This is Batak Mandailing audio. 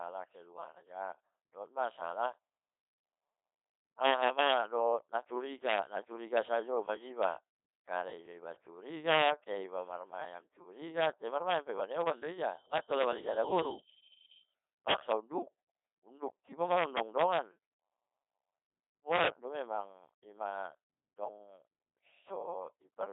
keluarga, dohot masalah aha ma masalh curiga, nacuriga sajo ma ia tu iba, kehe iba criga ia marmayam iba curiga ia, padahak marmayam iba di oban do ia, ia daboru paksa unduk, unduk iba maro dongan-dongan, borat do emang ima soni i